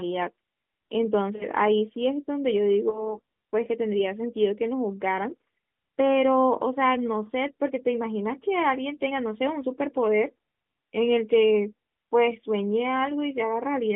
realidad. Entonces, ahí sí es donde yo digo, pues que tendría sentido que nos juzgaran, pero, o sea, no sé, porque te imaginas que alguien tenga, no sé, un superpoder en el que pues sueñe algo y se haga realidad.